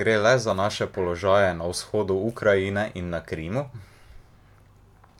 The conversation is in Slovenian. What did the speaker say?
gre le za naše položaje na vzhodu Ukrajine in na Krimu?